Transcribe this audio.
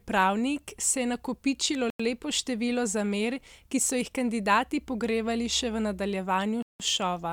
Pripravnik se je nakopičilo lepo število zamer, ki so jih kandidati pogrevali še v nadaljevanju šova.